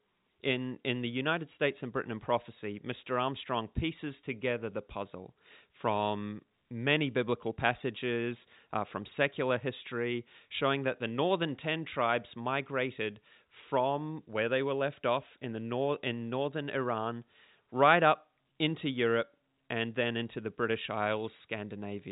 In, in the United States and Britain and Prophecy, Mr. Armstrong pieces together the puzzle from many biblical passages, uh, from secular history, showing that the northern 10 tribes migrated from where they were left off in, the nor- in northern Iran right up into Europe and then into the British Isles, Scandinavia,